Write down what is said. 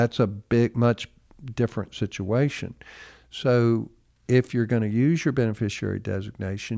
That's a big, much different situation. So if you're going to use your beneficiary designation,